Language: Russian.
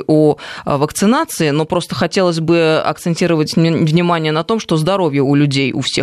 о а, вакцинации, но просто хотелось бы акцентировать внимание на том, что здоровье у людей у всех